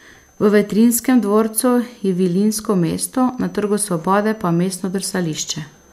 V Vetrinjskem dvorcu je Vilinsko mesto, na Trgu svobode pa mestno drsališče.